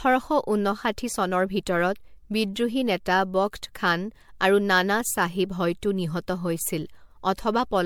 ওঠৰ শ ঊন্নষাঠি চনৰ ভিতৰত বিদ্ৰোহী নেতা বখ্ত খান আৰু নানা চাহিব হয়তো নিহত হৈছিল অথবা